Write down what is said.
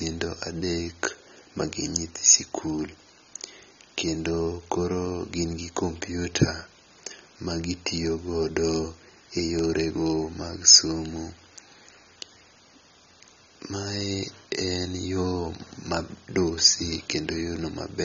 adek ma gin nyithi sikul kendo gin gi kompiuta magitiyo go eyore go mag somo. Mae en yo modusi kendo yorno maber